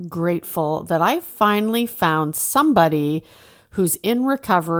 grateful that I finally found somebody who's in recovery